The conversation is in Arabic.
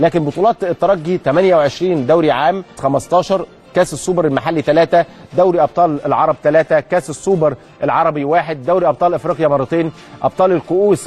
لكن بطولات الترجي 28 دوري عام 15 كاس السوبر المحلي ثلاثة دوري أبطال العرب ثلاثة كاس السوبر العربي واحد دوري أبطال أفريقيا مرتين أبطال الكؤوس